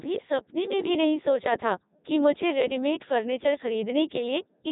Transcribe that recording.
कभी सपने में भी नहीं सोचा था कि मुझे रेडीमेड फर्नीचर खरीदने के लिए